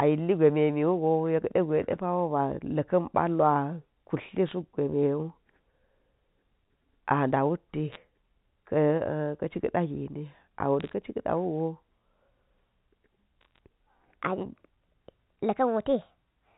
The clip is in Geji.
yilli gwemami wugo yek de gwe depawo ba la̱ka̱n pa̱lwu a kultla suk gweme wo a nda wuti ka̱ chik da gini a wut ka̱ chik da̱wugo a la̱ kan wuti